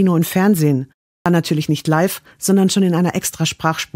und Fernsehen. Da natürlich nicht live, sondern schon in einer extra Sprachspur.